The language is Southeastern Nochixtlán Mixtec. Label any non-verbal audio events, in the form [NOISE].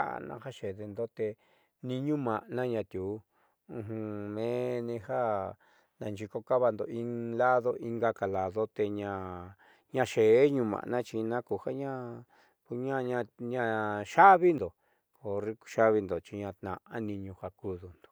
daána ja xeedendo te ni ñu [HESITATION] a'ana ñaatiuu meenni ja yi'iko ka'avando in lado ingaka lado teña ñaaxeé ñu [HESITATION] a'ana xi nakujaa ñaa yaávindo ko horre yaavindo kaatnaá niñuu jo kuduundo.